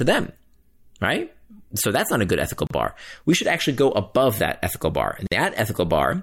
them, right? So that's not a good ethical bar. We should actually go above that ethical bar. And that ethical bar